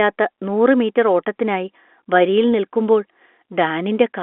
നൂറ് മീറ്റർ ഓട്ടത്തിനായി വരിയിൽ നിൽക്കുമ്പോൾ ഡാനിന്‍റെ